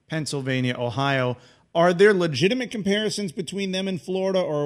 Pennsylvania, Ohio, are there legitimate comparisons between them and Florida, or